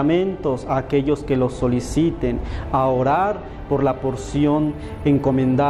sacramentos a aquellos que los soliciten, a orar por la porción encomendada